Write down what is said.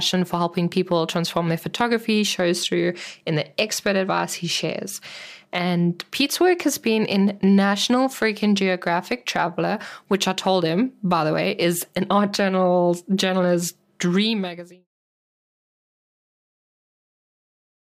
passion for helping people transform their photography shows through in the expert advice he shares. And Pete's work has been in National Freaking Geographic Traveler, which I told him, by the way, is an art journal, journalist dream magazine to use but he's also been featured by CNN